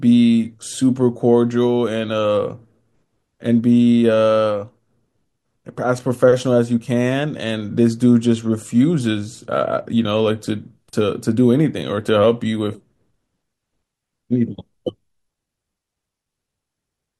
be super cordial and uh and be uh. as professional as you can, and this dude just refuses, uh, you know, like to to to do anything or to help you with anything.